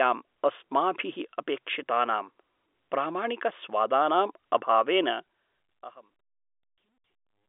अस्माभिः अपेक्षितानां प्रामाणिकस्वादानाम् अभावेन अहं किञ्चित्